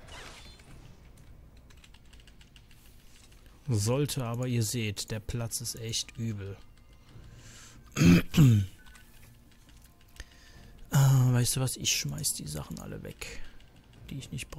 will. Sollte, aber ihr seht, der Platz ist echt übel. ah, weißt du was? Ich schmeiß die Sachen alle weg, die ich nicht